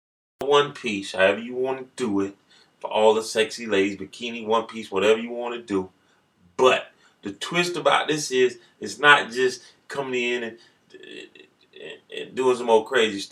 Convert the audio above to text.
one piece, however you want to do it, for all the sexy ladies, bikini, one piece, whatever you want to do. But the twist about this is it's not just coming in and, and, and doing some old crazy